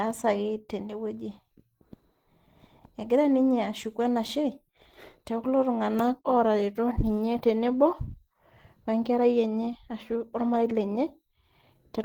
naitasaki tenewueji egira ninye ashuku enashe teokulo tung'anak otareto ninye tenebo wenkerai enye ashu ormarei lenye